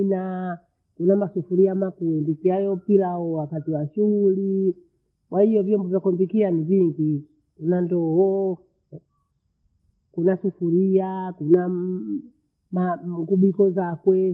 kumimina. Kuna masufuria makuu wembikiayo pilau wakati wa shuhuli. Kwahiyo vyombo wakwembikia ni vingi, kuna ndoo, kuna sufuria kuna ma- muguduzo zakwe.